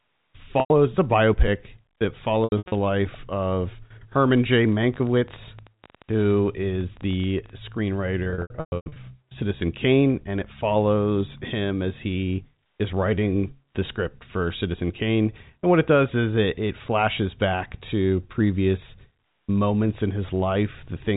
follows the biopic that follows the life of Herman J. Mankiewicz, who is the screenwriter of Citizen Kane, and it follows him as he is writing the script for Citizen Kane. And what it does is it, it flashes back to previous moments in his life, the things